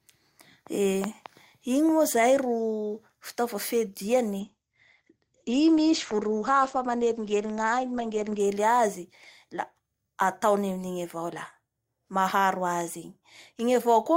Eee! igny moa zay ro fitaova fiediany i misy voro hafa manelingely ny ainy -mangeligely azy la ataony amin'igny avao la maharo azy igny. Igny avao koa